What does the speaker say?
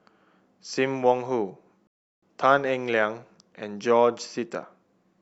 Sim Wong Hoo Tan Eng Liang and George Sita